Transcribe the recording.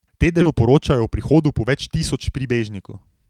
Te dnevno poročajo o prihodu po več tisoč pribežnikov.